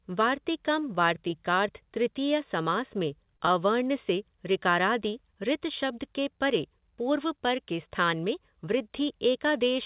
वार्तिकम् वार्तिकार्थ तृतीया समास में अवर्ण से ऋकारादि ऋतशब्द के परे पूर्वपर के स्थान में वृद्धि एकादेश